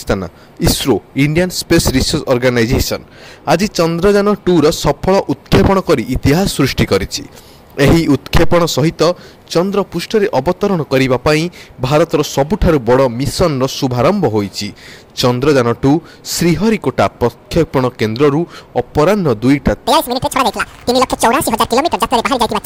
ISRO Indian space research organisation ଆଜି Chandrayaan tour ସଫଳ ଉତ୍କ୍ଷେପଣ କରି ଇତିହାସ ସୃଷ୍ଟି କରିଛି ଏହି ଉତ୍କ୍ଷେପଣ ସହିତ ଚନ୍ଦ୍ର ପୃଷ୍ଠରେ ଅବତରଣ କରିବା ପାଇଁ ଭାରତର ସବୁଠାରୁ ବଡ଼ ମିଶନର ଶୁଭାରମ୍ଭ ହୋଇଛି ଚନ୍ଦ୍ରଯାନ ଟୁ ଶ୍ରୀହରିକୋଟା ପ୍ରକ୍ଷେପଣ କେନ୍ଦ୍ରରୁ ଅପରାହ୍ନ ଦୁଇଟା ତେୟାଳିଶ ମିନିଟ୍ରେ ଛଡ଼ାଯାଇଥିଲା ତିନି ଲକ୍ଷ ଚଉରାଅଶୀ ହଜାର କିଲୋମିଟର ଯାତ୍ରାରେ ବାହାରି ଯାଇଥିବା